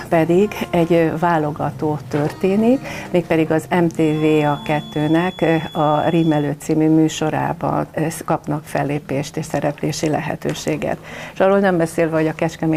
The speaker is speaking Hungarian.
pedig egy válogató történik, mégpedig az MTV a kettőnek a Rímelő című műsorában kapnak fellépést és szereplési lehetőséget. És arról nem beszélve, hogy a Kecskeméti